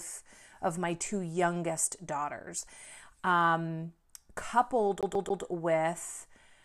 of my two youngest daughters, um, coupled with